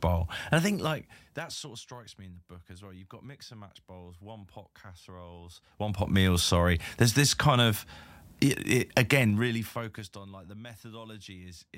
bowl. And I think like that sort of strikes me in the book as well. You've got mix and match bowls, one pot casseroles, one pot meals, sorry. There's this kind of it, it, again really focused on like the methodology is